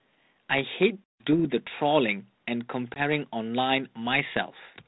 I hate the trawling and comparing online myself